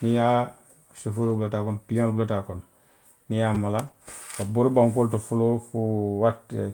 i ye a, sofooroo bulata a kono, kiliyaanoolu bulata a kono. niŋ i ye a mala. a ka bori bankoo le to foloo, fo waati, a